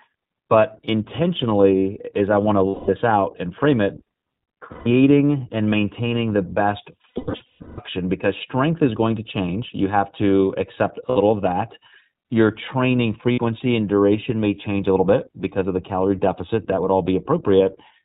but intentionally, as I want to lay this out and frame it, creating and maintaining the best force production because strength is going to change. You have to accept little of that your training frequency and duration may change a little bit because of the calorie deficit. That would all be appropriate.